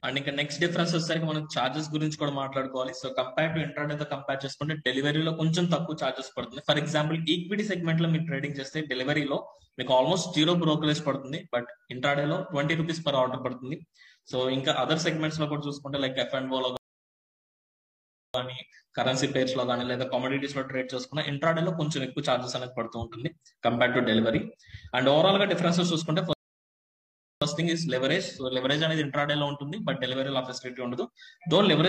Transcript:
and ఇంకా next difference వచ్చేసరికి మనం చార్జెస్ గురించి కూడా మాట్లాడుకోవాలి so compare to internet compare చేసుకుంటే డెలివరీలో కొంచెం తక్కువ చార్జెస్ పడుతుంది ఫర్ ఎగ్జాంపుల్ ఈక్విటీ సెగ్మెంట్ లో మీరు ట్రేడింగ్ చేస్తే డెలివరీలో మీకు ఆల్మోస్ట్ జీరో బ్రోకరేజ్ పడుతుంది బట్ లో ట్వంటీ రూపీస్ పర్ ఆర్డర్ పడుతుంది సో ఇంకా అదర్ సెగ్మెంట్స్ లో కూడా చూసుకుంటే లైక్ ఎఫ్ అండ్ లో కానీ కరెన్సీ పేర్స్ లో కానీ లేదా కమోడిటీస్ లో ట్రేడ్ చేసుకున్న ఇంట్రాడే లో కొంచెం ఎక్కువ చార్జెస్ అనేది పడుతూ ఉంటుంది compare to delivery and overall గా డిఫరెన్సెస్ చూసుకుంటే first thing is leverage so leverage అనేది ఇంట్రాడే లో ఉంటుంది బట్ లో ఫెసిలిటీ ఉండదు దో లెవరేజ్